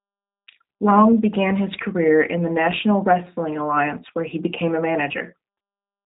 Long began his career in the National Wrestling Alliance where he became a manager.